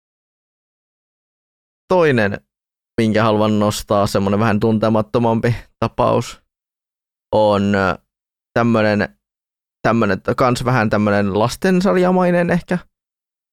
ai. Mutta sitten tota, toinen, minkä haluan nostaa, semmoinen vähän tuntemattomampi tapaus, on tämmöinen, tämmönen, kans vähän tämmöinen lastensarjamainen ehkä.